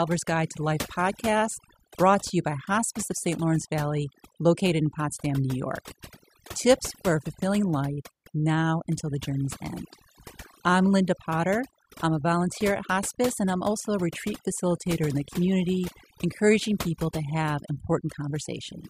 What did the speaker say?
Traveler's Guide to Life podcast, brought to you by Hospice of St. Lawrence Valley, located in Potsdam, New York. Tips for a fulfilling life now until the journey's end. I'm Linda Potter. I'm a volunteer at Hospice, and I'm also a retreat facilitator in the community, encouraging people to have important conversations.